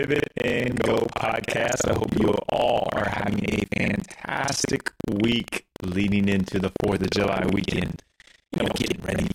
Pivot and Go podcast. I hope you all are having a fantastic week leading into the 4th of July weekend. You know, getting ready